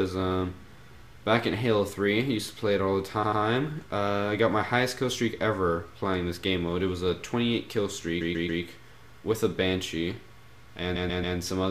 was um, back in Halo 3. I used to play it all the time. Uh, I got my highest kill streak ever playing this game mode. It was a 28 kill streak with a Banshee and some other